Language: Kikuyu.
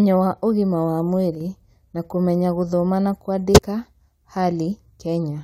wa Ũgima wa Mwĩrĩ na Kũmenya Gũthoma na Kwandĩka (HALI) Kenya